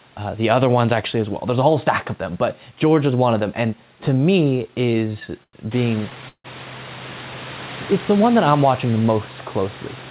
Uh, the other ones actually as well. There's a whole stack of them, but George is one of them, and to me is being. It's the one that I'm watching the most closely